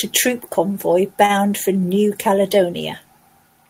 a troop convoy bound for New Caledonia.